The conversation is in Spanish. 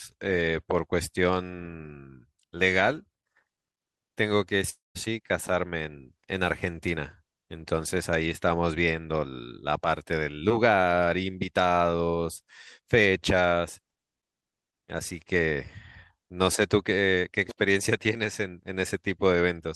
eh, por cuestión legal, tengo que sí casarme en, en Argentina. Entonces ahí estamos viendo l- la parte del lugar, invitados, fechas. Así que no sé tú qué, qué experiencia tienes en, en ese tipo de eventos.